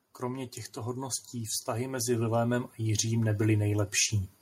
Kromě těchto hodností vztahy mezi Vilémem a Jiřím nebyly nejlepší.